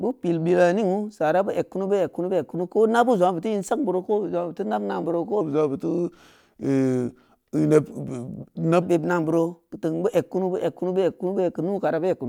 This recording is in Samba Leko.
bu pil bil wa ning’u sa ra bu eg kunu bu eg kunu bu eg kunu ko na bu zongn’a bu teu in saan beureu ko zongn’a bu teu nab naan buroo ko zongn’a bu teu em in yeb nab yeb naan buroo teung bu eg kunu bu eg kunu bu eg geu nuu kara bu eg keu